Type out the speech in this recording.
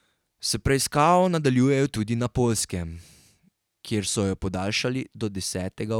S preiskavo nadaljujejo tudi na Poljskem, kjer so jo podaljšali do desetega